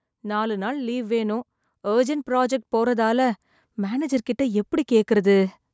நாலு நாள் லீவ் வேணும், அர்ஜென்ட் ப்ராஜெக்ட் போறதால மேனேஜர் கிட்ட எப்படி கேக்கறது?